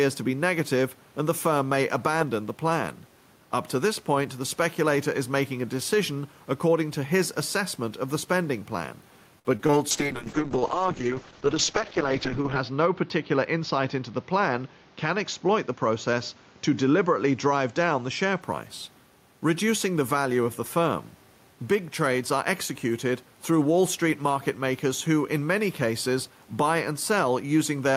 to be negative and the firm may abandon the plan. Up to this point, the speculator is making a decision according to his assessment of the spending plan. But Goldstein and Guembel argue that a speculator who has no particular insight into the plan can exploit the process to deliberately drive down the share price, reducing the value of the firm. Big trades are executed through Wall Street market makers who, in many cases, buy and sell using their